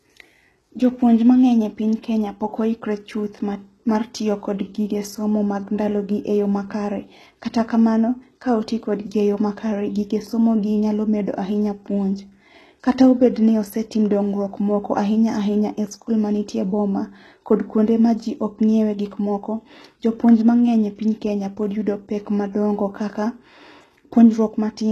Jopuonj mang'eny epiny kenya pok oikre chuth mar tiyo gi kod gige somo mag nadalogi eyo makare. Kata kamano ka oti godgi eyo makare gige somogi nyalo medo ahinya puonj. Kata obedni osetim dongruok moko ahinya ahinya eskul manitie e boma kod kuonde maji ok nyiewe gik moko jopuonj mang'eny epiny kenya pod yudo pek madongo kaka puonjruok matin